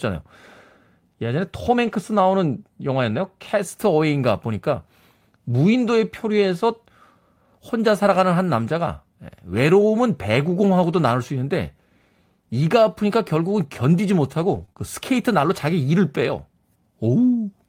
없잖아요. 예전에 톰 행크스 나오는 영화였나요? 캐스트 어웨이인가 보니까 무인도의 표류에서 혼자 살아가는 한 남자가 예, 외로움은 배구공하고도 나눌 수 있는데 이가 아프니까 결국은 견디지 못하고 그 스케이트 날로 자기 이를 빼요. 오